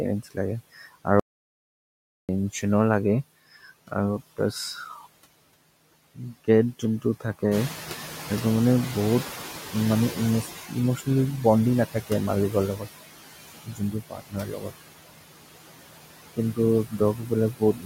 मैन्तेनन्चे लगे, अरो अत्तेन्तिओन् लगे। अरो प्से चत् छुन्दु थके, हेतो मने भुकुद् एमोतिओनल्ल्य् बोन्दि न थके अमे निजम्बलि को लगर्, छुन्दु पर्त्नेर् लगर्, केन्तु दोग्स् बेल भुकुद्